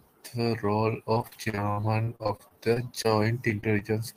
the role of Chairman of the Joint Intelligence